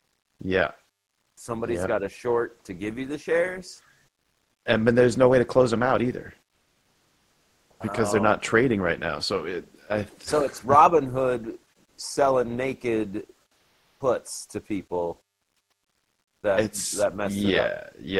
yeah, somebody's yeah. got a short to give you the shares. And then there's no way to close them out either because they're not trading right now. So it, I, so it's Robinhood selling naked puts to people that it's, that messed yeah yeah